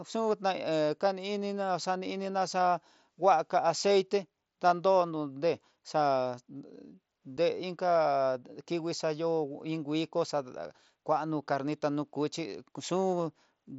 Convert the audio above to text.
xuta naxani ininá xa'á nguaka aceite tandodo dé, xa'á de inka ki ngui xa yó den iko xa kuano carnita no cuchi xun